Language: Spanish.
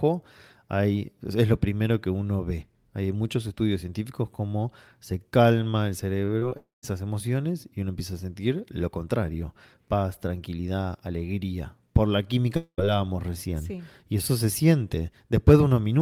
es lo primero que uno ve. Hay muchos estudios científicos como se calma el cerebro esas emociones y uno empieza a sentir lo contrario, paz, tranquilidad, alegría, por la química hablábamos recién. Y eso se siente después de unos